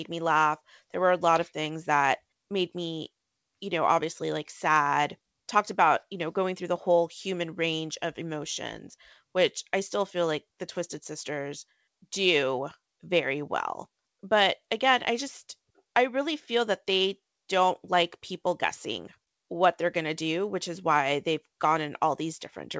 made me laugh. There were a lot of things that made me, you know, obviously like sad. Talked about, you know, going through the whole human range of emotions, which I still feel like the Twisted Sisters do very well. But again, I just I really feel that they don't like people guessing what they're going to do, which is why they've gone in all these different